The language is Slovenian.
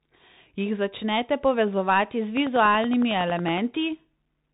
Jih začnete povezovati z vizualnimi elementi?